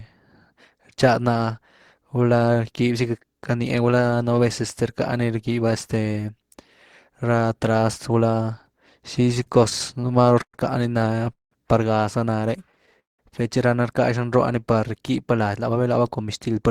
tchady ná’ah gulá kib zaca nië, gulá nú vez este rcká ni rgýbya este ra trazt gulá xiizy cos, nii máru rckani ni ná par gáhaza nare’, per tchi rána rcká xnan roha ni par kýb bá lady labá, bey lába cun bixtil pa